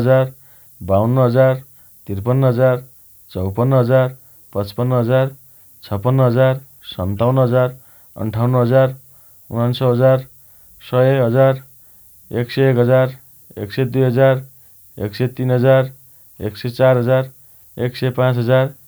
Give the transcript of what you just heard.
हजार, बाउन्न हजार, त्रिपन्न हजार, चौपन्न हजार, पचपन्न हजार, छपन्न हजार, सन्ताउन्न हजार, अन्ठाउन्न हजार, उनान्सय हजार, सय हजार, एक सय एक हजार, एक सय दुइ हजार, एक सय तीन हजार, एक सय चार हजार, एक सय पाँच हजार,